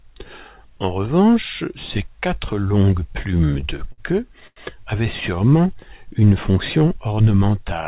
En revanche ses quatre longues plumes de queue avaient sûrement une fonction ornementale.